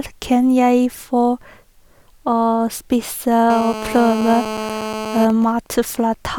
kan jeg få og spise og prøve mat fra